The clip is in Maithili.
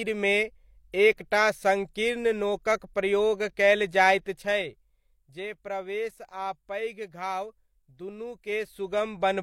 तीरमे एक टा सङ्कीर्ण नोकक प्रयोग कयल जाइत छै जे प्रवेश आ पैघ घाव दुनूके सुगम